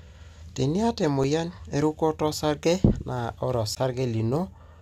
teniaata emoyian erukoto osargr, na ore osarge lino